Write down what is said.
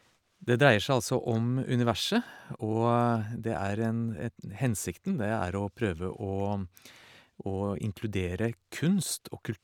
Det dreier seg altså om universet, og det er en et hensikten det er å prøve å å inkludere kunst og